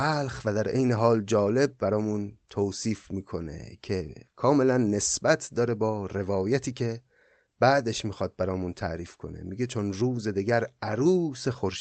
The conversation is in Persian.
تلخ و در عین حال جالب برامون توصیف میکنه که کاملا نسبت داره با روایتی که بعدش میخواد برامون تعریف کنه میگه چون روز دیگر عروس